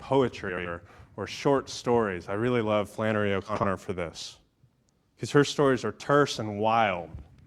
poetry or, or short stories. I really love Flannery O'Connor for this because her stories are terse and wild.